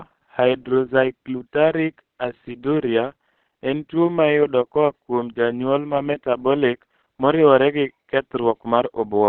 hydroxyglutaric aciduria en tuwo maiyudo koa kuom janyuol ma metabolic moriwore gi kethruok mar obwongo